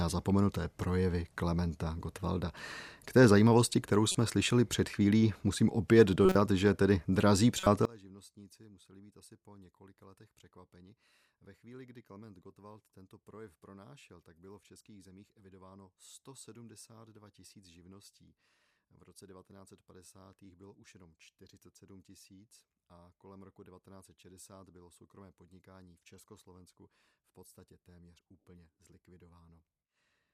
a zapomenuté projevy Klementa Gottwalda. K té zajímavosti, kterou jsme slyšeli před chvílí, musím opět dodat, že tedy drazí přátelé živnostníci museli být asi po několika letech překvapeni. Ve chvíli, kdy Klement Gottwald tento projev pronášel, tak bylo v českých zemích evidováno 172 tisíc živností. V roce 1950 jich bylo už jenom 47 tisíc, a kolem roku 1960 bylo soukromé podnikání v Československu v podstatě téměř úplně zlikvidováno.